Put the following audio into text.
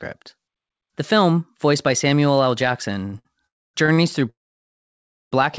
The film, voiced by Samuel L. Jackson, journeys through black